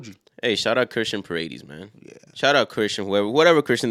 Hey, shout out Christian Paredes, man. Yeah. Shout out Christian, whoever, whatever Christian this